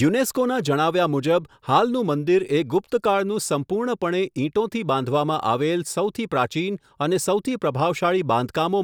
યુનેસ્કોનાં જણાવ્યા મુજબ, 'હાલનું મંદિર એ ગુપ્ત કાળનું સંપૂર્ણપણે ઈંટોથી બાંધવામાં આવેલ સૌથી પ્રાચીન અને સૌથી પ્રભાવશાળી બાંધકામોમાંનું